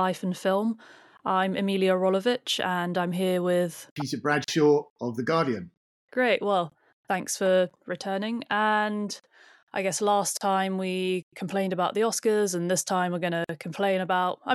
Life and Film. I'm Emilia Rolewicz and I'm here with Peter Bradshaw of The Guardian. Great, well, thanks for returning. And I guess last time we complained about the Oscars, and this time we're going to complain about, I